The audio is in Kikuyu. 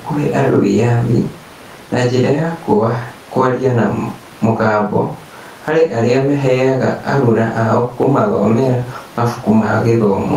kũhe andũ wĩyathi (na njĩra ya kwaria na mũgambo) harĩ arĩa mehokaga aruna ao kũmathomara mabuku ma gĩthomo.